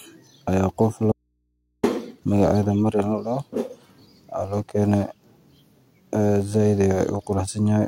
sait ayuu quruxsan yahay